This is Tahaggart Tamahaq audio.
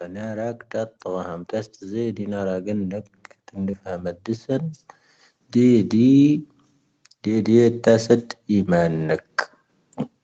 ⵢⴰⵀⵉⴷ